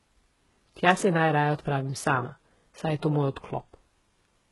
Tja se najraje odpravim sama, saj je to moj odklop.